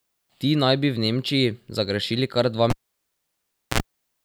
Ti naj bi v Nemčiji zagrešili kar dva